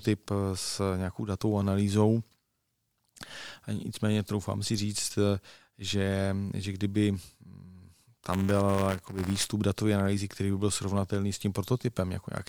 prototyp eh, s nějakou datovou analýzou. A nicméně troufám si říct, eh, že, že kdyby mm, tam byl jakoby výstup datové analýzy, který by byl srovnatelný s tím prototypem, jako nějaký